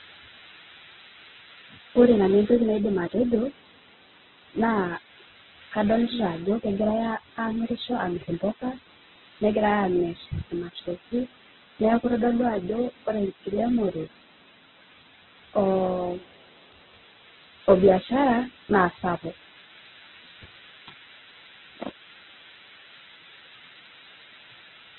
Ore nanu ntokii naidiim atejoo naa kadolita ajoo kegirai amirishoo amiir mboga, negirai amiir lmatiriesi. Neeku keitodoluu ajoo ore nkiromore o obiashara naa sapuk.